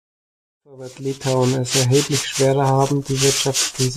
diesem Opfer wird Litauen es erheblich schwerer haben, die Wirtschaftskrise